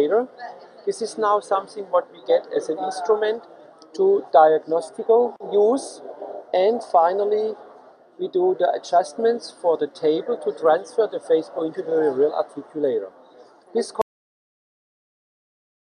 This is now something what we get as an instrument to diagnostical use. And finally, we do the adjustments for the table to transfer the facebow into the real articulator. This